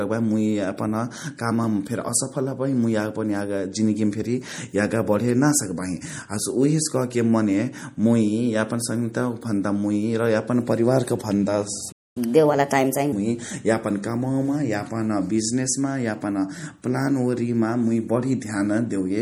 लगबही मुइ यापन काममा फेरी असफल हखबही। मुझ यापन जिन्गीमा फेरि यागा बढे नाही सकबही । हसे उसे कहके मने मुइ यापन सङ्‌घतीयावा के भन्दा र यापन परिवारके भन्दा देवे वाला टाइम चाइ यापन कामवामा, यापन बिजनेसमा यापन प्लान वरिमा मुइ बढी ध्यान देवे